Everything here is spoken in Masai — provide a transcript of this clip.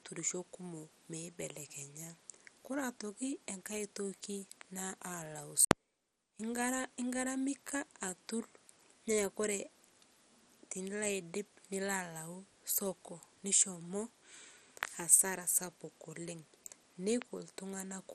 oturisho kumoo meibelekenya. Kore otoki eng'hai toki naa ing'aramika atur naa Kore tiniloo aidip niloo alau soko nishomoo hasara sapuk oleng' neiko ltungana